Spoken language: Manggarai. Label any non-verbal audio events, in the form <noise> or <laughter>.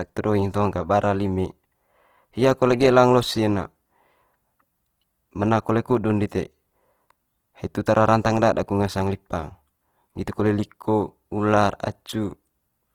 <unintelligible> duing tong ga bara lime. Hia kole gelang losi'n ne mena kole kudu'n lite hitu tara rantang daat aku ngasang lipang, nggitu kole liko, ular, acu.